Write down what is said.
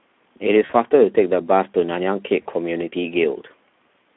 it is faster to take the bus to Nanyang Khek Community Guild